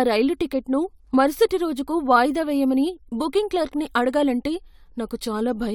రైలు టిక్కెట్ను మరుసటి రోజుకు వాయిదా వేయమని బుకింగ్ క్లర్క్ని అడగాలంటే నాకు చాలా